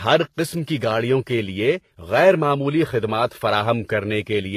ہر قسم کی گاڑیوں کے لیے غیر معمولی خدمات فراہم کرنے کے لیے